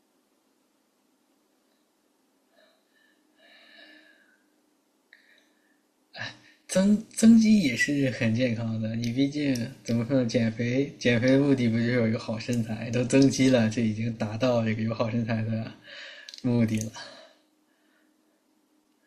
增增肌也是很健康的，你毕竟怎么说呢，减肥减肥的目的不就是有一个好身材？都增肌了，这已经达到这个有好身材的目的了。